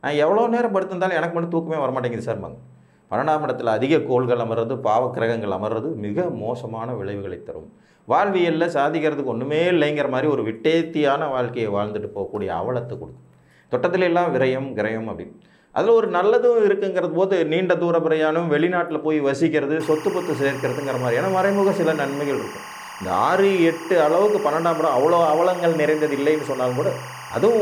நான் எவ்வளோ நேரம் படுத்திருந்தாலும் எனக்கு மட்டும் தூக்கமே வரமாட்டேங்குது சார்பாங்க பன்னெண்டாம் இடத்துல அதிக கோள்கள் அமர்றது பாவக்கிரகங்கள் அமர்றது மிக மோசமான விளைவுகளை தரும் வாழ்வியலில் சாதிக்கிறதுக்கு ஒன்றுமே இல்லைங்கிற மாதிரி ஒரு விட்டேத்தியான வாழ்க்கையை வாழ்ந்துட்டு போகக்கூடிய அவலத்தை கொடுக்கும் தொட்டத்திலெல்லாம் விரயம் கிரயம் அப்படின்னு அதில் ஒரு நல்லதும் இருக்குங்கிறது போது நீண்ட தூர பிரயாணம் வெளிநாட்டில் போய் வசிக்கிறது சொத்து பொத்து சேர்க்கிறதுங்கிற மாதிரியான மறைமுக சில நன்மைகள் இருக்கும் இந்த ஆறு எட்டு அளவுக்கு பன்னெண்டாம் படம் அவ்வளோ அவலங்கள் நிறைந்தது இல்லைன்னு சொன்னாலும் கூட அதுவும்